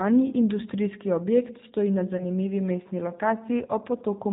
industrijski objekt stoji na zanimivi mestni lokaciji ob potoku